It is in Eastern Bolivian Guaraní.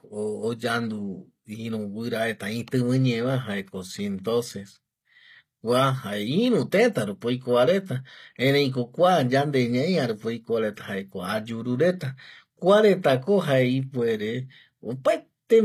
oyandu iru guira reta itibiñe va jaeko sintose kua ko jae iru teta rupi oiko va reta erei ko kua yande ñaia rupi oikova reta jae ayuru reta kuareta ko jae ipuere opaete